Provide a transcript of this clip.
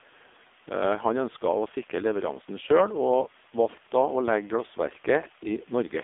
Han ønska å sikre leveransen sjøl, og valgte da å legge glassverket i Norge.